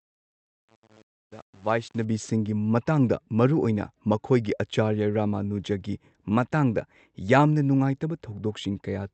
ꯆꯣꯜꯁꯤꯡꯒꯤ ꯃꯇꯝꯗ ꯚꯩꯁꯅꯚꯤꯁꯤꯡꯒꯤ ꯃꯇꯥꯡꯗ ꯃꯔꯨꯑꯣꯏꯅ ꯃꯈꯣꯏꯒꯤ ꯑꯆꯥꯔꯌ ꯔꯃꯅꯨꯖꯒꯤ ꯃꯇꯥꯡꯗ ꯌꯥꯝꯅ ꯅꯨꯡꯉꯥꯏꯇꯕ ꯊꯧꯗꯣꯛꯁꯤꯡ ꯀꯌꯥ